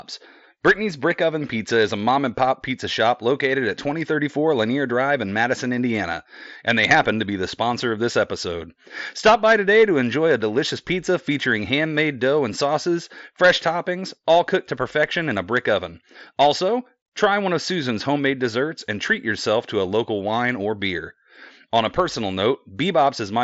Brittany's Brick Oven Pizza is a mom and pop pizza shop located at 2034 Lanier Drive in Madison, Indiana, and they happen to be the sponsor of this episode. Stop by today to enjoy a delicious pizza featuring handmade dough and sauces, fresh toppings, all cooked to perfection in a brick oven. Also, try one of Susan's homemade desserts and treat yourself to a local wine or beer. On a personal note, B-Bop's is my